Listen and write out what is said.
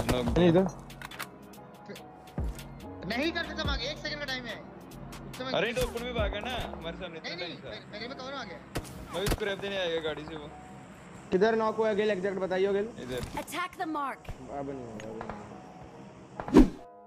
knock नहीं नहीं कर सकता मैं 1 सेकंड का टाइम है तो अरे तो टोपन भी भागा ना हमारे सामने नहीं नहीं मेरे में कौन आ गया मैं इसको रेप देने आएगा गाड़ी से वो किधर नॉक हुआ गेल एग्जैक्ट बताइयो गेल इधर अटैक द मार्क अब नहीं